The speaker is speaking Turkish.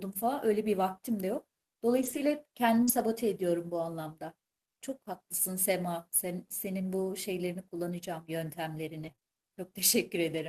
falan öyle bir vaktim de yok. Dolayısıyla hep kendimi sabote ediyorum bu anlamda. Çok haklısın Sema. Sen, senin bu şeylerini kullanacağım, yöntemlerini. Çok teşekkür ederim.